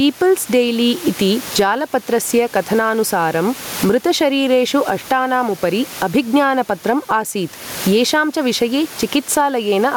peoples Daily इति जालपत्रस्य कथनानुसारम्, मृतशरीरेषु अष्टानाम् उपरि अभिज्ञानपत्रम् आसीत् येषां च विषये चिकित्सालयेन